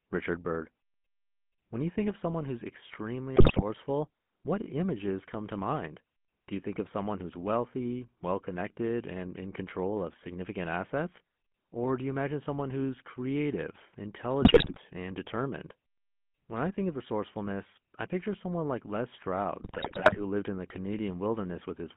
Richard Byrd. When you think of someone who's extremely resourceful, what images come to mind? Do you think of someone who's wealthy, well connected, and in control of significant assets? Or do you imagine someone who's creative, intelligent, and determined? When I think of resourcefulness, I picture someone like Les Stroud, the guy who lived in the Canadian wilderness with his